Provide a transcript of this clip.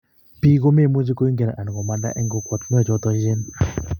bik ko memuchi koingian anan komanda eng kokwatunwek choto echen